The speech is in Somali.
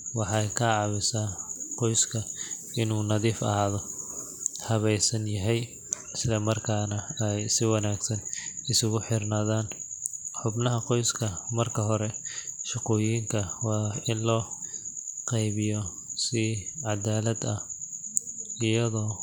waxay ka caawisaa qoyska inuu nadiif ahaado, habaysan yahay, isla markaana ay si wanaagsan isugu xirnaadaan xubnaha qoyska. Marka hore, shaqooyinka waa in loo qaybiyo si caddaalad ah, iyadoo